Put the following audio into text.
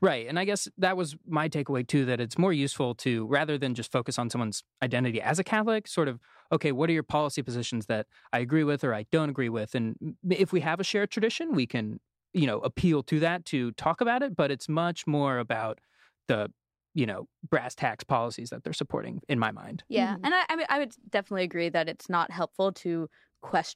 Right. And I guess that was my takeaway too that it's more useful to, rather than just focus on someone's identity as a Catholic, sort of, okay, what are your policy positions that I agree with or I don't agree with? And if we have a shared tradition, we can, you know, appeal to that to talk about it. But it's much more about the you know brass tacks policies that they're supporting in my mind yeah mm-hmm. and I, I mean i would definitely agree that it's not helpful to question